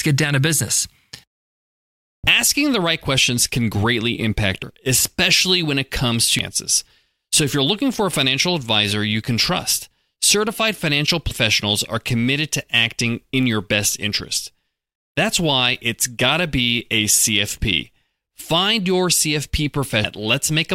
get down to business. Asking the right questions can greatly impact especially when it comes to finances. So, if you're looking for a financial advisor you can trust, certified financial planner professionals are committed to acting in your best interest. That's why it's gotta be a CFP. Find your CFP professional at